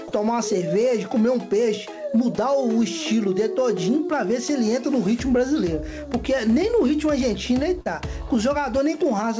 tomar uma cerveja, comer um peixe, mudar o estilo dele todinho para ver se ele entra no ritmo brasileiro. Porque nem no ritmo argentino ele tá. O jogador nem com raça